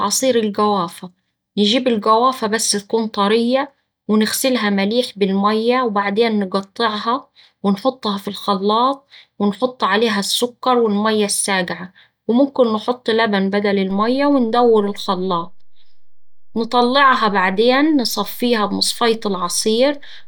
عصير الجوافة. نجيب الجوافه بس تكون طرية ونغسلها مليح بالميا وبعدين نقطعها ونحطها في الخلاط ونحط عليها السكر والميا الساقعة وممكن نحط لبن بدل الميا وندور الخلاط. نطلعها بعدين نصفيها بمصفاية العصير